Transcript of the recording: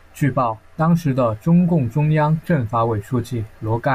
据报当时的中共中央政法委书记罗干